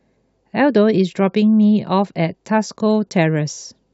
Adolf is dropping me off at Tosca Terrace